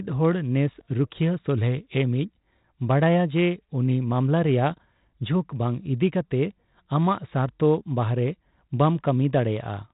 ᱢᱤᱫᱦᱚᱲ ᱱᱮᱥ ᱨᱩᱷᱟᱹᱭᱟᱹ ᱥᱚᱞᱦᱮ ᱮᱢᱭᱤᱪ ᱵᱟᱰᱟᱭᱟ ᱡᱮ, ᱩᱱᱤ ᱢᱟᱢᱞᱟ ᱨᱮᱭᱟᱜ ᱡᱷᱩᱠ ᱵᱟᱝ ᱤᱫᱤ ᱠᱟᱛᱮ ᱟᱢᱟᱜ ᱥᱟᱨᱛᱷ ᱵᱟᱨᱦᱮ ᱵᱟᱢ ᱠᱟᱹᱢᱤ ᱫᱟᱲᱮᱭᱟᱜᱼᱟ᱾